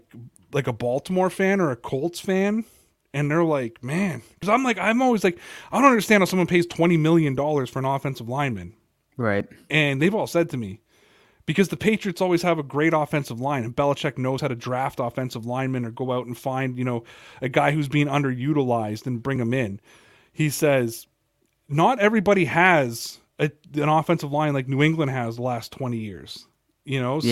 like a Baltimore fan or a Colts fan, and they're like, man, because I'm like, I'm always like, I don't understand how someone pays twenty million dollars for an offensive lineman, right? And they've all said to me, because the Patriots always have a great offensive line, and Belichick knows how to draft offensive linemen or go out and find, you know, a guy who's being underutilized and bring him in. He says, not everybody has a, an offensive line like New England has the last 20 years. You know,